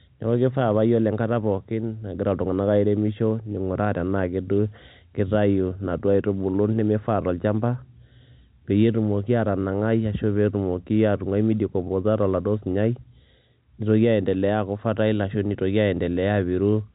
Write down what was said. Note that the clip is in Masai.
Neeku kifaa paa iyiolo enkata pookin nagira iltung'anak airemisho ning'uraa tenaake duo kitayu naduo aitubulu nemifaa tolchamba peyie etumoki ataanang'ai ashu peetumoki aatung'wai midecomposa tolaaduo sunyai nitoki aiendelea aaku fertile ashu nitoki aiendelea apiru